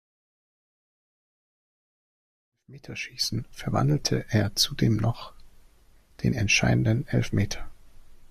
Im anschließenden Elfmeterschießen verwandelte er zudem noch den entscheidenden Elfmeter.